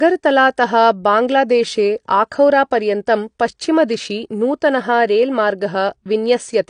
अगरतलातः बाङ्गलादेशे अखौरापर्यन्तं पश्चिमदिशि नूतनः रेलमार्गः विन्यस्यते।